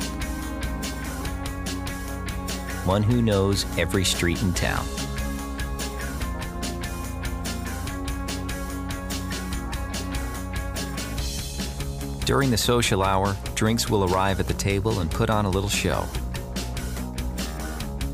One who knows every street in town. During the social hour, drinks will arrive at the table and put on a little show.